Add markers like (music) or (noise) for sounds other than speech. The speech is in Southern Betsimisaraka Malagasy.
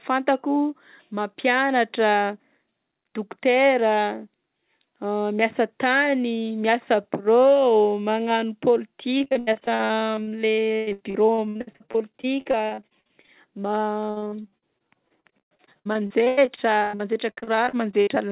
fantako: mampianatra, dokotera, (hesitation) miasa tany, miasa birao, magnano pôlitika, miasa am'le bureau amin'ny asa politika, ma- (hesitation) manjaitra manjaitra kiraro manjaitra